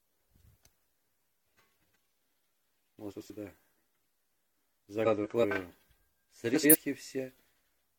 вот сюда закладываю срезки все.